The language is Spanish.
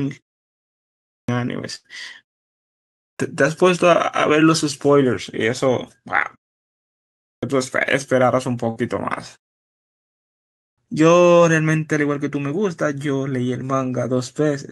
animes. Te, te has puesto a, a ver los spoilers y eso, wow. que tú espe- esperaras un poquito más. Yo realmente, al igual que tú me gusta, yo leí el manga dos veces.